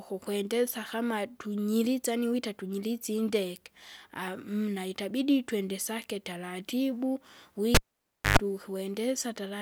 ukukwendesa kama tunyirisa yaani wita tunyirisa yaani wita tinyirisa indege, hamuna itabidi twendesake taratibu tuku wendesa